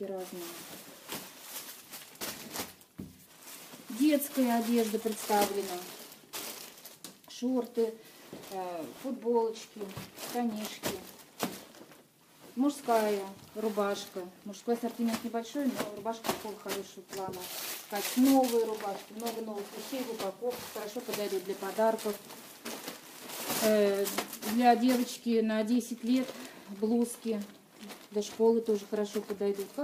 разные. Детская одежда представлена шорты, э, футболочки, штанишки. Мужская рубашка. Мужской ассортимент небольшой, но рубашка такого хорошего плана. Ткать новые рубашки, много новых вещей в упаковке. Хорошо подойдут для подарков. Э, для девочки на 10 лет блузки. До школы тоже хорошо подойдут.